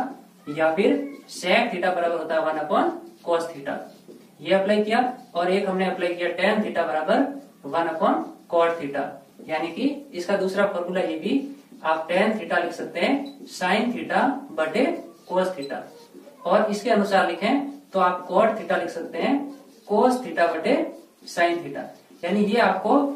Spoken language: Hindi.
या फिर सेक थीटा बराबर होता है वन अपॉन कोस थीटा ये अप्लाई किया और एक हमने अप्लाई किया टेन थीटा बराबर वन अपॉन कॉट थीटा यानी कि इसका दूसरा फॉर्मूला ये भी आप टेन थीटा लिख सकते हैं साइन थीटा बटे कोस थीटा और इसके अनुसार लिखें तो आप कॉट थीटा लिख सकते हैं कोस थीटा बटे साइन थीटा यानी ये आपको